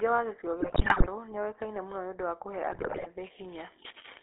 wa gĩcigo gĩa Kiharũ nĩoĩkaine mũno nĩ ũndũ wa kũhe andũ ethĩ hinya.